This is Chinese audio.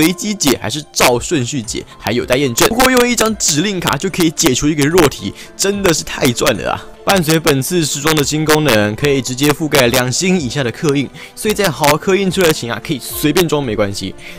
机解还是照顺序解，还有待验证。不过用一张指令卡就可以解除一个弱体，真的是太赚了啊！伴随本次时装的新功能，可以直接覆盖两星以下的刻印，所以在好刻印出来前啊，可以随便装没关系。